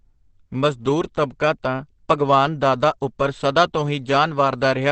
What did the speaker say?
ਮਜ਼ਦੂਰ ਤਬਕਾ ਤਾਂ ਭਗਵਾਨ ਦਾਦਾ ਉਪਰ ਸਦਾ ਤੋਂ ਹੀ ਜਾਨ ਵਾਰਦਾ ਰਿਹਾ